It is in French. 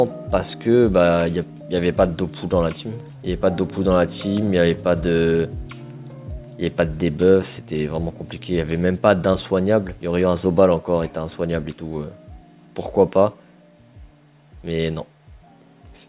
parce que bah il n'y avait pas de Dopu dans la team. Il n'y avait pas de Dopu dans la team. Il n'y avait pas de. Il n'y avait pas de debuff. C'était vraiment compliqué. Il n'y avait même pas d'insoignable. Il y aurait eu un Zobal encore. était insoignable et tout. Euh, pourquoi pas Mais non. Ce